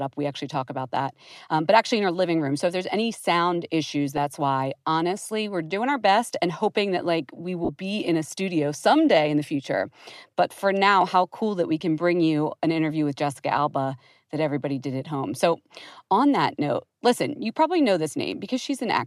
up. We actually talk about that, um, but actually in her living room. So if there's any sound issues, that's why. Honestly, we're doing our best and hoping that like we will be in a studio someday in the future. But for now, how cool that we can bring you an interview with Jessica Alba that everybody did at home. So, on that note, listen, you probably know this name because she's an